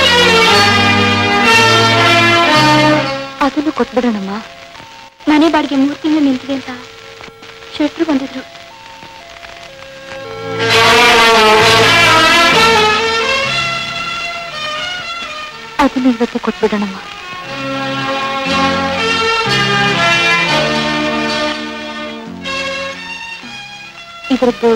ಅದನ್ನು ಕೊಟ್ಬಿಡೋಣಮ್ಮ ಮನೆ ಬಾಡಿಗೆ ಮೂರು ತಿಂಗಳು ನಿಂತಿದೆ ಅಂತ ಶೆಟ್ರು ಬಂದಿದ್ರು ಅದನ್ನ ಇವತ್ತು ಕೊಟ್ಬಿಡೋಣಮ್ಮ ಇದರದ್ದು